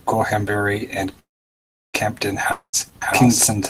Gorhambury and Campden House, Kensington.